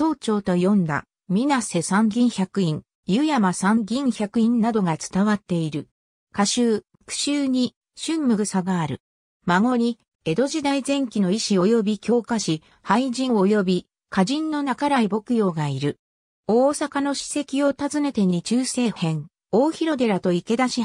総長と呼んだ、水瀬参議院百院、湯山参議院百院などが伝わっている。歌集、句集に、春無草がある。孫に、江戸時代前期の医師及び教科師、俳人及び、歌人の中来牧羊がいる。大阪の史跡を訪ねてに中世編、大広寺と池田市